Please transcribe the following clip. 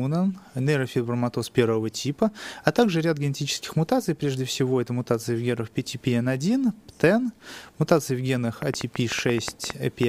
Нунан, нейрофиброматоз первого типа, а также ряд генетических мутаций. Прежде всего это мутации в генах PTPN1, PTEN, мутации в генах ATP6, p